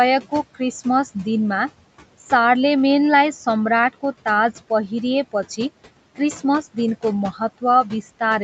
सयको क्रिसमस दिनमा सार्लेमेनलाई सम्राटको ताज पहिरिएपछि क्रिसमस दिनको महत्त्व बिस्तारै